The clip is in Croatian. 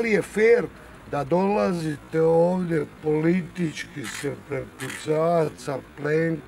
li je fair da dolazite ovdje politički se prepucavati sa Plenkovićem